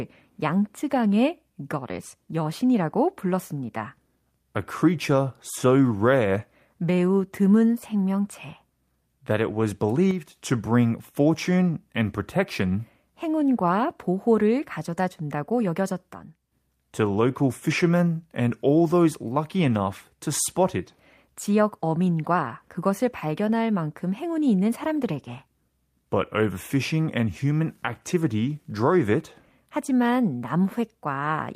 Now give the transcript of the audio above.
양쯔강의 goddess, 여신이라고 불렀습니다. A creature so rare 매우 드문 생명체 that it was believed to bring fortune and protection 행운과 보호를 가져다 준다고 여겨졌던 to local fishermen and all those lucky enough to spot it 지역 어민과 그것을 발견할 만큼 행운이 있는 사람들에게 But overfishing and human activity drove it. 하지만 남획과